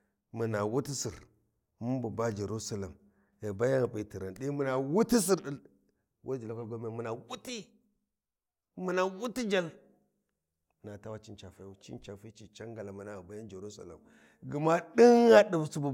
muna wuti Sir, mun bu ba Jarusalem ghi bayan ghi pi tiran ɗi muna wut Sir, waji Local Government muna wuti, wuna wuti njal muna tawa cini ca fayu cini ca fai ci cayan ngalamuna cini ca fai ghi bayan. Jarusalem gma ɗin gha suba